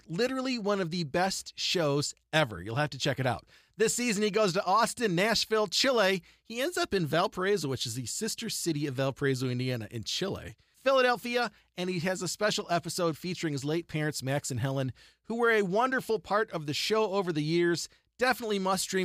Literally one of the best shows ever. You'll have to check it out. This season, he goes to Austin, Nashville, Chile. He ends up in Valparaiso, which is the sister city of Valparaiso, Indiana, in Chile, Philadelphia, and he has a special episode featuring his late parents, Max and Helen, who were a wonderful part of the show over the years. Definitely must stream